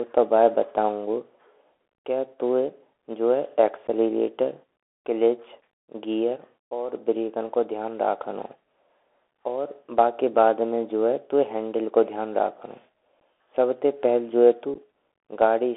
तो बाये बताउँगो के तो जो है एक्सेलेरेटर, क्लच, गियर और ब्रेकन को ध्यान रखनो है। और बाके बद में जो है तोये हैंडल को ध्यान रखनो है सबते पहेल जो है, तू गाड़ी